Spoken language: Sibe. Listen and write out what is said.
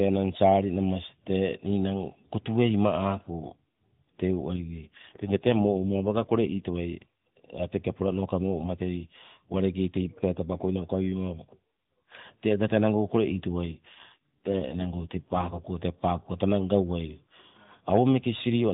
tee enang saali tee ninang kutue ima ako teu walengei teng tete mo uma aga kole itowai teka polanoka mo uma tei walengei tei peekaba koina ukawi wema te enang go kole itowai, tee enang go paako go tee paako katanang gauwai. Awo meeke siliona